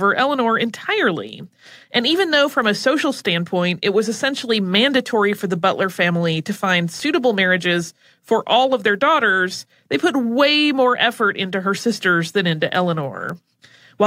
Eleanor entirely. And even though, from a social standpoint, it was essentially mandatory for the Butler family to find suitable marriages for all of their daughters, they put way more effort into her sisters than into Eleanor. While